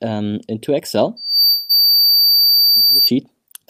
um, into Excel, into the sheet